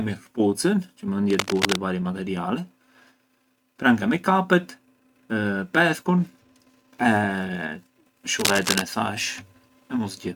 kemi këpucën çë mënd jetë burë di vari materiali, pranë kemi kapet, pethkun e shulletën e thashë e mosgjë.